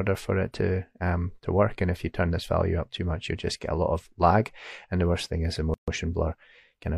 order for it to um, to work. And if you turn this value up too much, you just get a lot of lag. And the worst thing is the motion blur kind